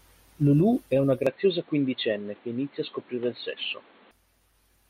Lulù è una graziosa quindicenne che inizia a scoprire il sesso.